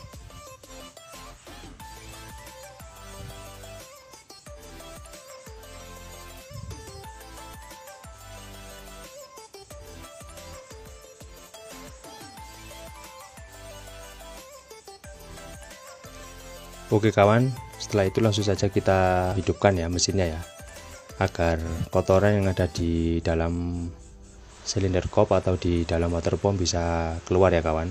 Oke kawan, setelah itu langsung saja kita hidupkan ya mesinnya ya agar kotoran yang ada di dalam silinder kop atau di dalam water pump bisa keluar ya kawan